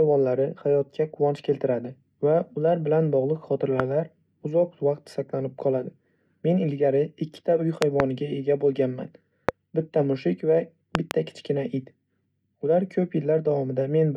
hayvonlari hayotga quvonch keltiradi va ular bilan bog‘liq xotiralar uzoq vaqt saqlanib qoladi. Men ilgari ikkita uy hayvoniga ega bo‘lganman, bitta mushuk va bitta kichkina it. Ular ko‘p yillar davomida men